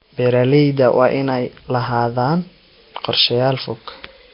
Beeralayda waa inay lahaadaan qorshayaal fog.